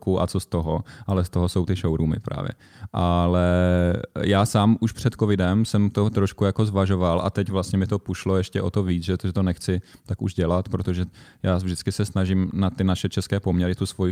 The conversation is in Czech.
roku a co z toho, ale z toho jsou ty showroomy právě. Ale já sám už před covidem jsem to trošku jako zvažoval a teď vlastně mi to pušlo ještě o to víc, že to, že to nechci tak už dělat, protože já vždycky se snažím na ty naše české poměry tu svoji